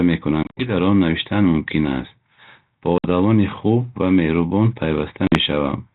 мекунам, ки дар он навиштан мумкин аст. Бо одамони хуб ва меҳрубон пайваста мешавам,